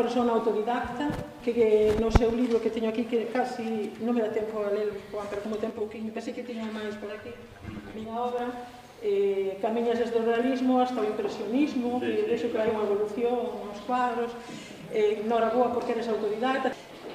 persona autodidacta, que, que no seu libro que teño aquí, que casi non me dá tempo a ler, Juan, pero como tempo que pensei que tiña máis por aquí, vin a obra, eh, camiñas desde o realismo hasta o impresionismo, sí, sí, e vexo que hai unha evolución nos cuadros, eh, era boa porque eres autodidacta,